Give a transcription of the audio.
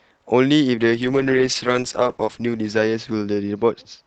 only if the human race runs out of new desires will the robots